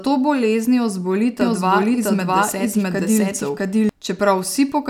to boleznijo zbolita dva izmed desetih kadilcev, čeprav vsi